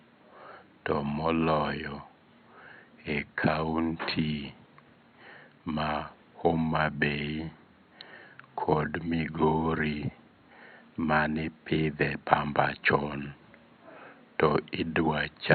to moloyo e kauti ma Homa Bay kod Migori manepidhe pamba chon to idwa